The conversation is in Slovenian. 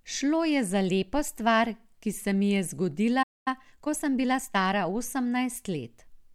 Šlo je za lepo stvar, ki se mi je zgodila, ko sem bila stara osemnajst let.